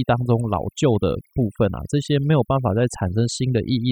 当中老旧的部分啊，这些没有办法再产生新的意义的